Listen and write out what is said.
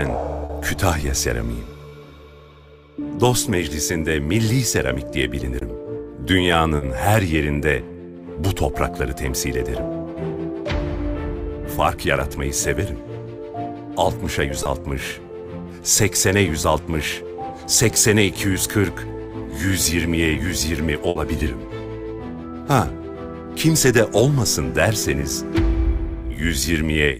Kütahya seramiyim. Dost Meclisi'nde milli seramik diye bilinirim. Dünyanın her yerinde bu toprakları temsil ederim. Fark yaratmayı severim. 60'a 160, 80'e 160, 80'e 240, 120'ye 120 olabilirim. Ha, kimse de olmasın derseniz 120'ye